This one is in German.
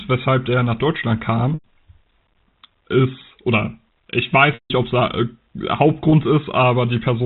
weshalb der nach Deutschland kam, ist, oder ich weiß nicht, ob es äh, Hauptgrund ist, aber die